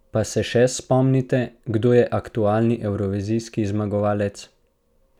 Pa se še spomnite, kdo je aktualni evrovizijski zmagovalec?